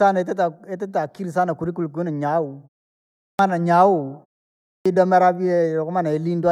akiri sana kulikoni inyau, na nyau, yiidomira vii yokoma na yalindwa